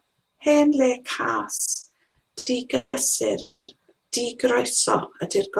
Hen le cas, digysur, digroeso ydi'r